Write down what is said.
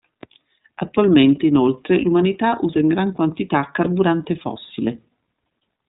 Attualmente inoltre l'umanità usa in gran quantità carburante fossile.